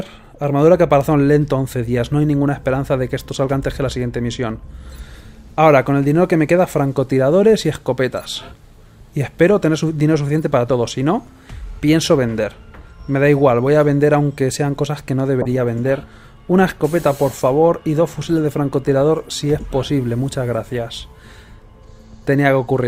Armadura que en lento 11 días. No hay ninguna esperanza de que esto salga antes que la siguiente misión. Ahora, con el dinero que me queda, francotiradores y escopetas y espero tener dinero suficiente para todo. Si no, pienso vender. Me da igual, voy a vender aunque sean cosas que no debería vender. Una escopeta, por favor, y dos fusiles de francotirador si es posible. Muchas gracias. Tenía que ocurrir.